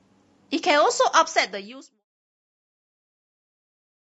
it can also upset the used water treatment process